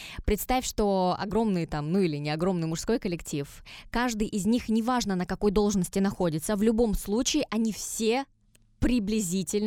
Представь, что огромный там, ну или не огромный мужской коллектив, каждый из них, неважно на какой должности находится, в любом случае они все приблизительно